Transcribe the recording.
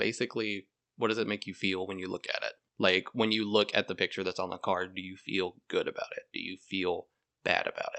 basically, what does it make you feel when you look at it? Like, when you look at the picture that's on the card, do you feel good about it? Do you feel bad about